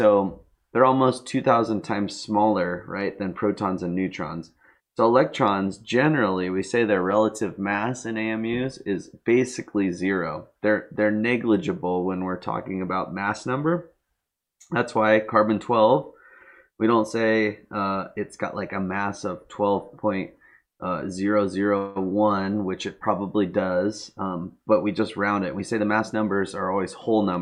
so they're almost 2,000 times smaller, right, than protons and neutrons. So electrons, generally, we say their relative mass in AMUs is basically zero. They're, they're negligible when we're talking about mass number. That's why carbon 12 we don't say uh, it's got like a mass of 12.001, uh, which it probably does, um, but we just round it. We say the mass numbers are always whole